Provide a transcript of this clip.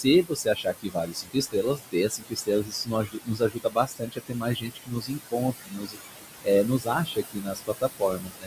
se você achar que vale 5 estrelas, dê 5 estrelas. Isso nos ajuda bastante a ter mais gente que nos encontre, nos, é, nos ache aqui nas plataformas, né?